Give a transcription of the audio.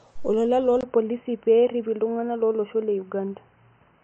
Olula loo lpolisi pee errip ltung'ana lo losho le Uganda